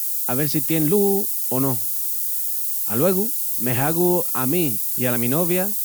a vel si tién lús o no. Aluegu me hagu a mi i ala mi novia